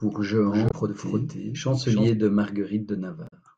pour Jehan Frotté, chancelier de Marguerite de Navarre.